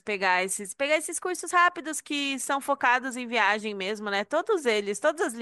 pegar esses, pegar esses cursos rápidos que são focados em viagem mesmo, né? Todos eles, todas as